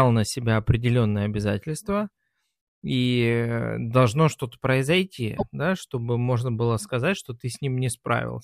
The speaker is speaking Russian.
на себя определенные обязательства, и должно что-то произойти, да, чтобы можно было сказать, что ты с ним не справился.